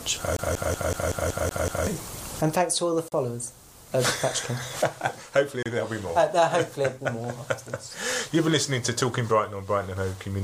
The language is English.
Okay. And thanks to all the followers. hopefully there'll be more. Uh, hopefully more. You've been listening to Talking Brighton on Brighton and Hove Community